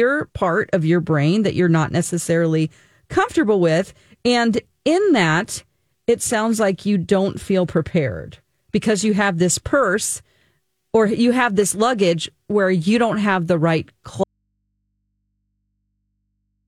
part of your brain that you're not necessarily comfortable with. And in that, it sounds like you don't feel prepared because you have this purse or you have this luggage where you don't have the right clothes.